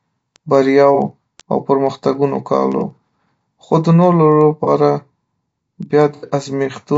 بریاوو او پرمختګونو کال و، خو د نورو لپاره بیا ازمیښتونو،